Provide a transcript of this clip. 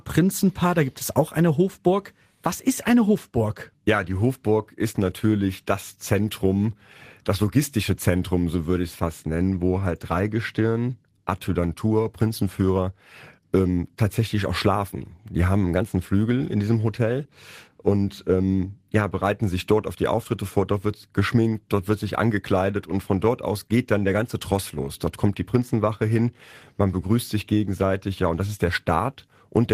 Prinzenpaar. Da gibt es auch eine Hofburg. Was ist eine Hofburg? Ja, die Hofburg ist natürlich das Zentrum, das logistische Zentrum, so würde ich es fast nennen, wo halt Dreigestirn, Adjutantur, Prinzenführer ähm, tatsächlich auch schlafen. Die haben einen ganzen Flügel in diesem Hotel und ähm, ja, bereiten sich dort auf die Auftritte vor, dort wird geschminkt, dort wird sich angekleidet und von dort aus geht dann der ganze Tross los. Dort kommt die Prinzenwache hin, man begrüßt sich gegenseitig, ja, und das ist der Start und